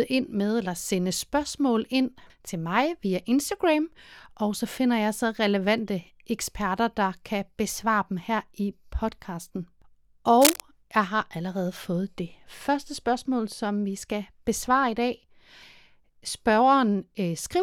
ind med eller sende spørgsmål ind til mig via Instagram, og så finder jeg så relevante eksperter, der kan besvare dem her i podcasten. Og jeg har allerede fået det første spørgsmål, som vi skal besvare i dag. Spørgeren øh, skriver,